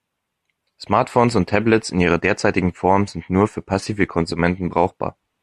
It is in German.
Smartphones und Tablets in ihrer derzeitigen Form sind nur für passive Konsumenten brauchbar.